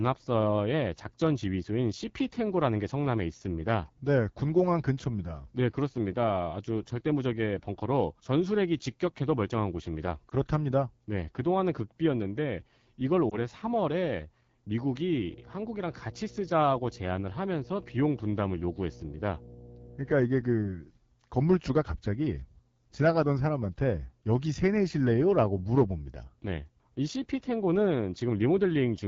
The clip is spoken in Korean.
연합서의 작전 지휘소인 CP 탱고라는 게 성남에 있습니다. 네, 군공항 근처입니다. 네, 그렇습니다. 아주 절대무적의 벙커로 전술핵이 직격해도 멀쩡한 곳입니다. 그렇답니다. 네, 그동안은 극비였는데 이걸 올해 3월에 미국이 한국이랑 같이 쓰자고 제안을 하면서 비용 분담을 요구했습니다. 그러니까 이게 그 건물주가 갑자기 지나가던 사람한테 여기 세뇌실래요 라고 물어봅니다. 네. 이 CP 탱고는 지금 리모델링